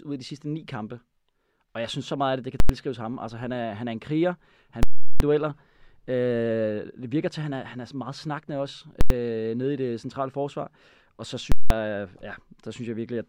ud af de sidste ni kampe. Og jeg synes så meget at det, kan tilskrives ham. Altså, han er, han er en kriger. Han dueller. Øh, det virker til, at han er, han er meget snakkende også øh, nede i det centrale forsvar. Og så synes jeg, ja, der synes jeg virkelig, at